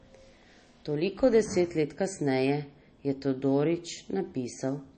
Toliko deset let kasneje je Todorić napisal